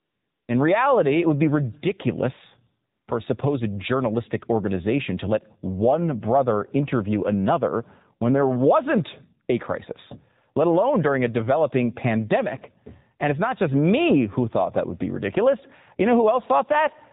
In reality, it would be ridiculous for a supposed journalistic organization to let one brother interview another when there wasn't a crisis, let alone during a developing pandemic. And it's not just me who thought that would be ridiculous. You know who else thought that?